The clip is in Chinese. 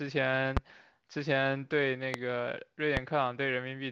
之前之前对那个瑞典克朗兑人民币只